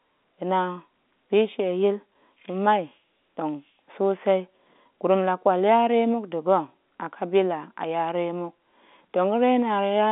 ga̱na bishieyil ga̱mai ɗong sosei, gurum la ƙwal yare muk nda̱ ga̱ a kabila a yare muk, tong ga̱rena